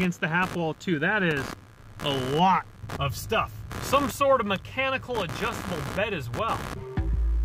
against the half wall too. That is a lot of stuff. Some sort of mechanical adjustable bed as well.